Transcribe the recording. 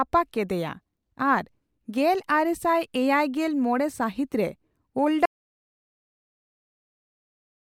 ᱵᱟᱯᱟᱜ ᱠᱮᱫᱮᱭᱟ ᱟᱨ ᱜᱮᱞ ᱟᱨᱮᱥᱟᱭ ᱮᱭᱟᱭ ᱜᱮᱞ ᱢᱚᱲᱮ ᱥᱟᱹᱦᱤᱛ ᱨᱮ ᱳᱞᱰᱟᱥ